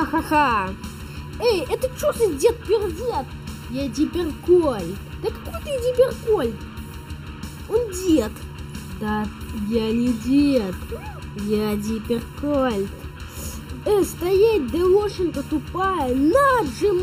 Ха-ха-ха-ха-ха! Эй, это что за дед пердет? Я Дипер Кольт. Да какой ты Дипер Кольт? Он дед. Да, я не дед. Я Дипер Кольт. Э, стоять, да лошадка тупая. На,